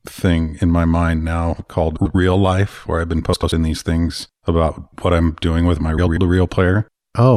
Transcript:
thing in my mind now called real life, where I've been posting these things about what I'm doing with my reel to reel player. Oh,